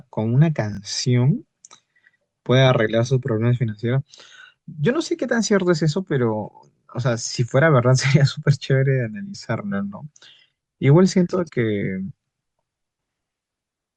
con una canción puede arreglar sus problemas financieros. Yo no sé qué tan cierto es eso, pero, o sea, si fuera verdad sería súper chévere de analizarlo, ¿no? Igual siento que,